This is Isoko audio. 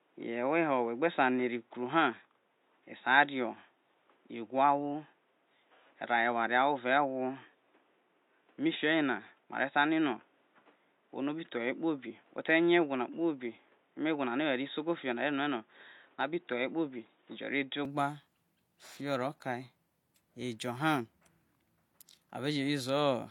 yo e̱we ho we gbe sae rie kru aha esa no igu ahwo raha eware ahwo esao e̱gwo mifio oyena mare ta ni no ohwo no be thuo ewe kpobi we̱ te̱ nya egwo na kpobi no ewarie, isoko fio ho na kpobi ejo re dio̱ ogba fio horo̱ kae ejo ha ave je usuo